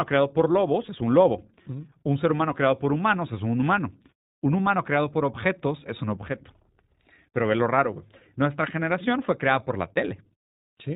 creado por lobos es un lobo. Un ser humano creado por humanos es un humano. Un humano creado por objetos es un objeto. Pero ve lo raro, güey. Nuestra generación fue creada por la tele. Sí.